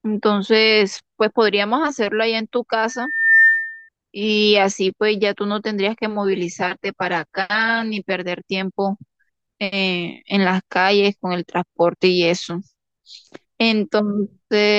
Entonces, pues podríamos hacerlo allá en tu casa y así pues ya tú no tendrías que movilizarte para acá ni perder tiempo eh, en las calles con el transporte y eso. Entonces,